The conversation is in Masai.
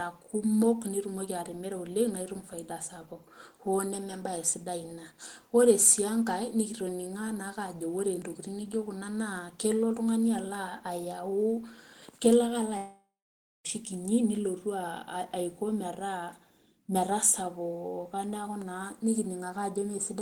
kumok nitumoki atimira oleng naa itum faida sapuk. hoo neme ebae sidai ina ,ore sii enkae nikitoningo ake ajo ore ntokiting naijo kuna naakelo ake oltungani alo ayau enoshi kinyi nilotu aiko metasapuka neeku naa nikining ake ajo mesidai